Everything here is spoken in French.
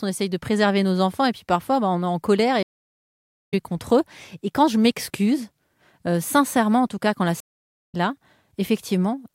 on essaye de préserver nos enfants et puis parfois, bah, on est en colère et contre eux. Et quand je m'excuse, euh, sincèrement en tout cas, quand la là, effectivement,